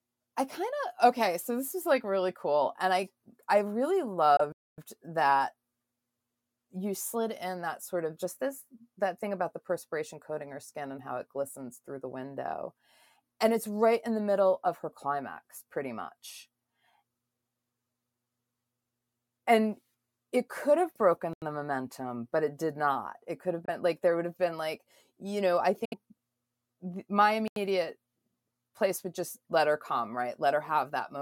I kind of okay, so this is like really cool and I I really loved that you slid in that sort of just this that thing about the perspiration coating her skin and how it glistens through the window and it's right in the middle of her climax pretty much and it could have broken the momentum but it did not it could have been like there would have been like you know i think my immediate place would just let her come right let her have that